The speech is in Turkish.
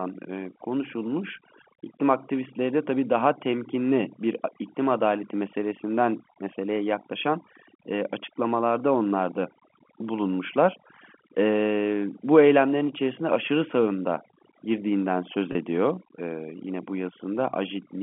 e, konuşulmuş. İklim aktivistleri de tabii daha temkinli bir iklim adaleti meselesinden meseleye yaklaşan e, açıklamalarda onlar bulunmuşlar. E, bu eylemlerin içerisinde aşırı sağında girdiğinden söz ediyor. E, yine bu yazısında Ajit